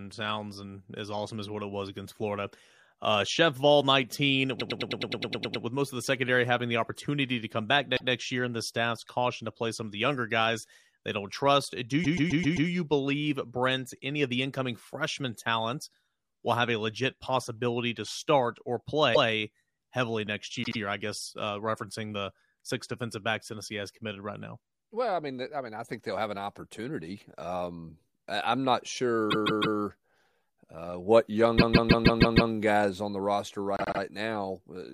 and sounds and as awesome as what it was against Florida. Uh, Chef Vol 19, with most of the secondary having the opportunity to come back next year, and the staff's caution to play some of the younger guys they don't trust. Do you believe, Brent, any of the incoming freshman talent will have a legit possibility to start or play heavily next year. I guess uh, referencing the six defensive backs Tennessee has committed right now. Well, I mean, I mean, I think they'll have an opportunity. Um, I'm not sure uh, what young guys on the roster right now. Uh,